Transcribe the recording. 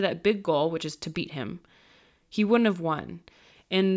that big goal, which is to beat him, he wouldn't have won. And